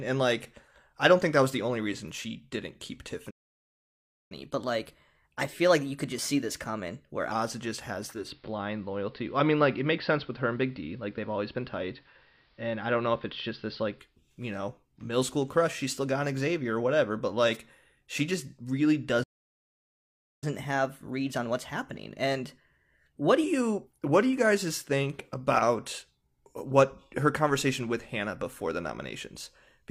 And like, I don't think that was the only reason she didn't keep Tiffany, but like, I feel like you could just see this coming where Ozzy just has this blind loyalty. I mean, like, it makes sense with her and Big D. Like, they've always been tight. And I don't know if it's just this, like, you know, middle school crush. She's still got an Xavier or whatever. But, like, she just really doesn't have reads on what's happening. And what do you, what do you guys think about what her conversation with Hannah before the nominations?